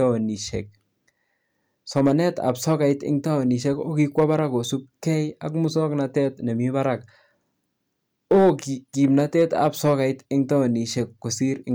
taonisiek. Somanetab sokait eng taonisiek ko kikwa barak kosipke ak muswoknatet nemi barak. Oo kimnatetab sokait eng taonisiek kosir eng